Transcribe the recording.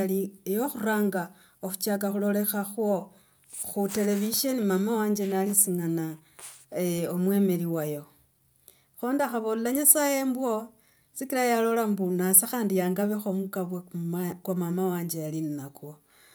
yali yakhuranga okhuchaka khulolekhakho khu television mama wanje nali singana omwemiri wayo kho ndakhavolela nyasaye mbwo sikra yalola mbu nase khandi yangavekho mukavwa kwa mama wanje yali nakwe